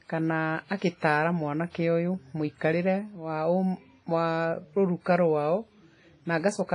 kana agĩtara mwanake ũyũ mũikarĩre wa, wa rũruka rwao na ngacoka